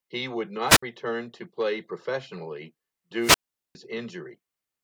He would not return to play professionally due injury.